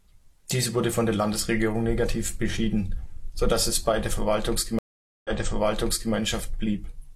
Dies wurde von der Landesregierung negativ beschieden, so dass es bei der Verwaltungsgemeinschaft blieb.